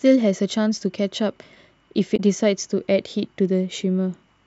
still has a chance to catch up if decides to add heat to the simmer